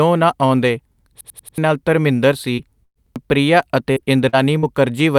ਕਿਉਂ ਨਾ ਆਉਂਦੇ, ਸਾਡੇ ਨਾਲ ਧਰਮਿੰਦਰ ਸੀ, ਤੇ ਪ੍ਰੀਆ ਅਤੇ ਇੰਦਰਾਨੀ ਮੁਕਰਜੀ